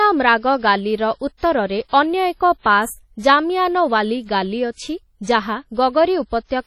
ଚାଇନାମ୍ରାଗ ଗାଲିର ଉତ୍ତରରେ ଅନ୍ୟ ଏକ ପାସ୍ ଜାମିଆନୱାଲି ଗାଲି ଅଛି, ଯାହା ଗଗରୀ ଉପତ୍ୟକାକୁ